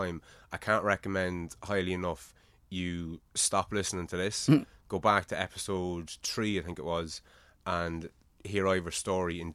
time, I can't recommend highly enough you stop listening to this, mm. go back to episode three, I think it was, and hear Ivor's story in